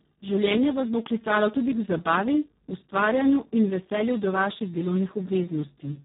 Življenje vas bo klicalo tudi k zabavi, ustvarjanju in veselju do vaših delovnih obveznosti.